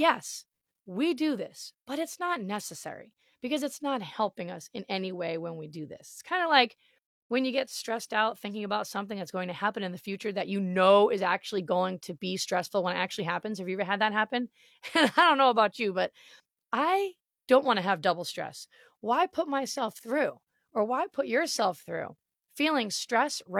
yes, we do this, but it's not necessary because it's not helping us in any way when we do this. It's kind of like when you get stressed out thinking about something that's going to happen in the future that you know is actually going to be stressful when it actually happens. Have you ever had that happen? And I don't know about you, but I don't want to have double stress. Why put myself through or why put yourself through feeling stress